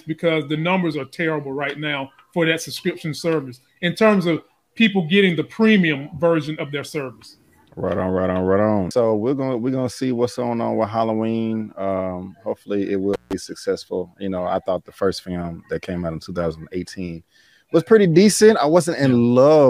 because the numbers are terrible right now for that subscription service in terms of people getting the premium version of their service. Right on, right on, right on. So we're gonna we're gonna see what's going on uh, with Halloween. Um, hopefully it will successful. You know, I thought the first film that came out in 2018 was pretty decent. I wasn't in love